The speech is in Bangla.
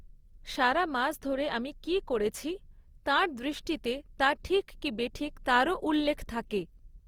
সারা মাস ধরে আমি কী করেছি, তাঁর দৃষ্টিতে তা ঠিক কি বেঠিক তারও উল্লেখ থাকে।